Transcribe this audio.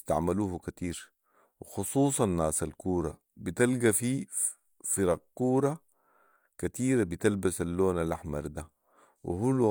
بتستعملو كتير وخصوصا ناس الكوره بتلقي في فرق كوره كتيره بتلبس اللون الاحمر ده وهو لون